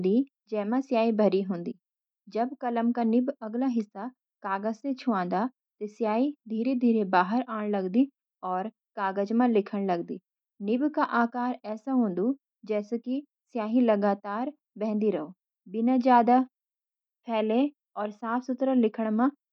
जैमा स्याही भरि हूंदी। जब कलम का निब (अगला सिरा) कागज से छुवांदा, त स्याही धीरे-धीरे बाहर आण लगदी और कागज मा लिखाण लगदी। निब का आकार ऐसा हूंदो, जैतकि स्याही लगातार बहि रहै, बिना ज्यादा फैलै, और साफ-सुथरो लिखण मा